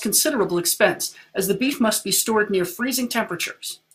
considerable expense, as the beef must be stored near freezing temperatures.